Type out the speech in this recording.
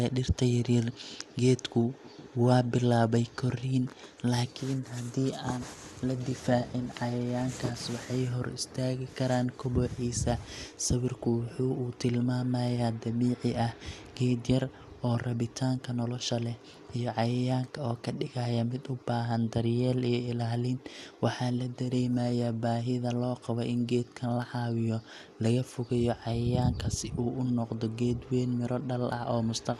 Geedku waa bilaabay korriin, laakiin haddii aan la difaacin, cayayaankaas waxay hor istaagi karaan kobociisa. Sawirka waxa uu tilmaamayaa halgan dabiici ah geed yar oo rabitaanka nolosha leh, iyo cayayaanka oo ka dhigaya mid u baahan daryeel iyo ilaalin. Waxaa la dareemayaa baahida loo qabo in geedkan la caawiyo, laga fogeeyo cayayaanka, si uu u noqdo geed weyn, midho dhal ah, oo mustaqbal ifaya leh.